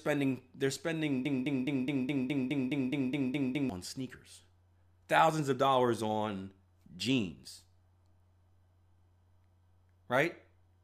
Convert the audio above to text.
spending they're spending on sneakers, thousands of dollars on jeans. Right?